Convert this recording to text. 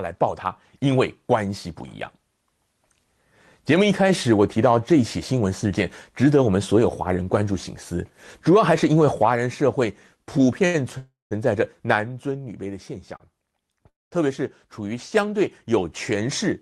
来抱她，因为关系不一样。节目一开始我提到这起新闻事件值得我们所有华人关注、醒思，主要还是因为华人社会普遍存在着男尊女卑的现象。特别是处于相对有权势